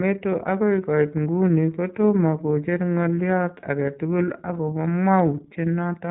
meto akoi koit nguni kotomo kocher ng'olyot agetugul akobo mwawuutye noton